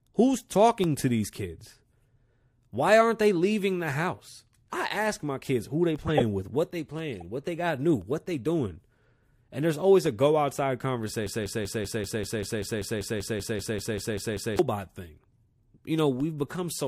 Who's talking to these kids? Why aren't they leaving the house? I ask my kids who they playing with, what they playing, what they got new, what they doing. And there's always a go outside conversation. robot thing. You know, we've become so